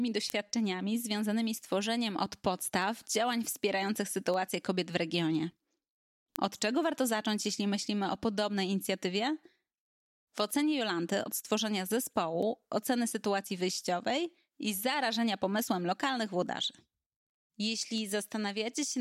doświadczeniami związanymi z tworzeniem od podstaw działań wspierających sytuację kobiet w regionie. Od czego warto zacząć, jeśli myślimy o podobnej inicjatywie? W ocenie Jolanty od stworzenia zespołu, oceny sytuacji wyjściowej i zarażenia pomysłem lokalnych włodarzy. Jeśli zastanawiacie się